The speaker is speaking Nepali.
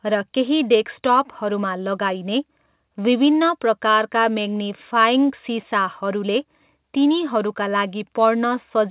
र केही डेस्कटपहरूमा लगाइने, विभिन्न प्रकारका म्याग्निफाइङ्ग सिसाहरूले, तिनीहरूका लागि पढ्न सजिलो